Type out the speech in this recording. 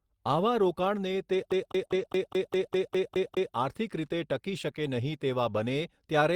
આવા રોકાણને તે આર્થિક રીતે ટકી શકે નહીં તેવા બને ત્યારે